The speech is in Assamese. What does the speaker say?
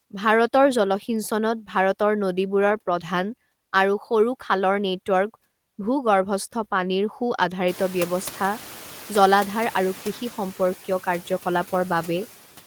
ভাৰতৰ জলসিঞ্চনত ভাৰতৰ নদীবোৰৰ প্ৰধান আৰু সৰু খালৰ নেটৱৰ্ক ভূগৰ্ভস্থ পানীৰ সু আধাৰিত ব্যৱস্থা জলাধাৰ আৰু কৃষি সম্পৰ্কীয় কাৰ্যকলাপৰ বাবে